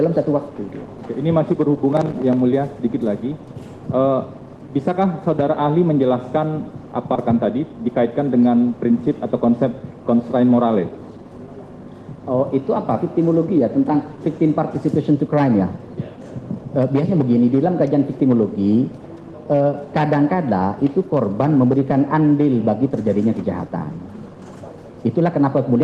dalam satu waktu. Oke, ini masih berhubungan yang mulia sedikit lagi. Uh, bisakah saudara ahli menjelaskan apa dipaparkan tadi dikaitkan dengan prinsip atau konsep constraint morale. Oh, itu apa? Victimologi ya, tentang victim participation to crime ya? Uh, biasanya begini, di dalam kajian victimologi, eh, kadang-kadang uh, itu korban memberikan andil bagi terjadinya kejahatan. Itulah kenapa kemudian